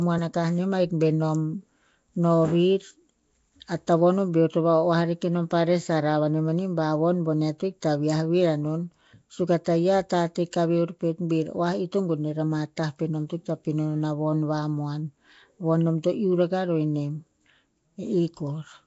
tamuan akah nem ahik benom no vir. A tavon o beor va o- oah rer kenom pa res harah varu mani ba a von boneh to ikta viah vir anon. Suk a taia tateh kaveor pet bir oah ir to gon rer ama tah penom ito ikta pino en a von vamoan. Von nom to iuh raka inem, e i kor.